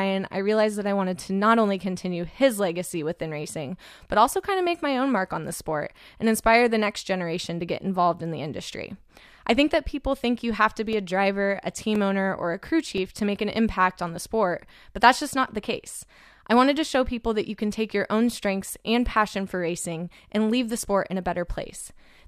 Brian, I realized that I wanted to not only continue his legacy within racing, but also kind of make my own mark on the sport and inspire the next generation to get involved in the industry. I think that people think you have to be a driver, a team owner, or a crew chief to make an impact on the sport, but that's just not the case. I wanted to show people that you can take your own strengths and passion for racing and leave the sport in a better place.